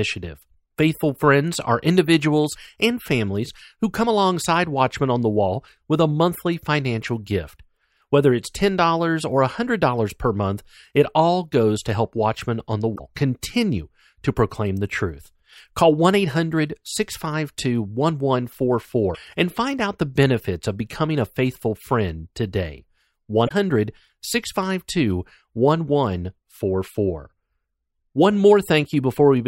initiative. Faithful friends are individuals and families who come alongside Watchmen on the Wall with a monthly financial gift. Whether it's $10 or $100 per month, it all goes to help Watchmen on the Wall continue to proclaim the truth. Call 1 800 652 1144 and find out the benefits of becoming a faithful friend today. 1 800 652 1144. One more thank you before we